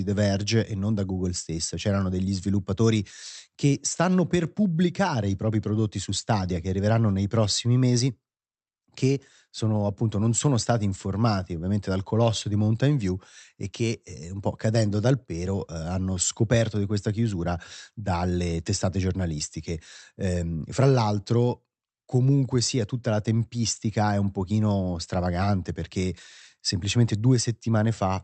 The Verge e non da Google stessa. C'erano degli sviluppatori che stanno per pubblicare i propri prodotti su Stadia, che arriveranno nei prossimi mesi, che sono, appunto, non sono stati informati ovviamente dal colosso di Mountain View e che eh, un po' cadendo dal pero eh, hanno scoperto di questa chiusura dalle testate giornalistiche. Eh, fra l'altro comunque sia tutta la tempistica è un pochino stravagante perché semplicemente due settimane fa